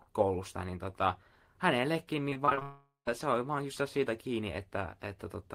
koulusta, niin tota, hänellekin niin varmaan, se on vaan just siitä kiinni, että, että tota,